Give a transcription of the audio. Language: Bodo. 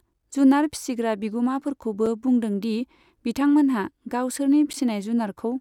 जुनार फिसिग्रा बिगुमाफोरखौबो बुंदों दि बिथांमोनहा गावसोरनि फिसिनाय जुनारखौ